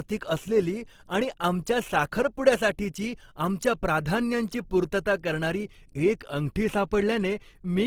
प्रतीक असलेली आणि आमच्या साखरपुड्यासाठीची आमच्या प्राधान्यांची पूर्तता करणारी एक अंगठी सापडल्याने मी